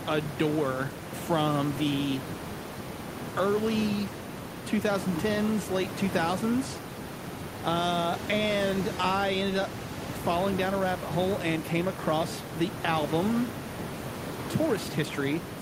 adore from the early 2010s, late 2000s. Uh, and I ended up falling down a rabbit hole and came across the album Tourist History